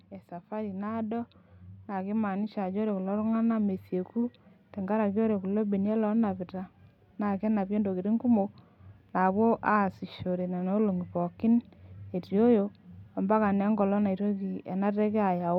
esafari naado naale imaanisha ajo ore kuko tung'anak mesieku tenkaraki ore kulo beniak loonapita naake enapie intokitin kumok naapou aasishore nena olong'i pookin etioyo mpaka naa enkolong' naitoki ena teke ayau